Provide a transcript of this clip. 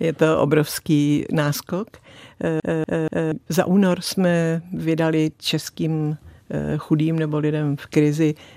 Je to obrovský náskok. Eh, za únor jsme vydali českým eh, chudým nebo lidem v krizi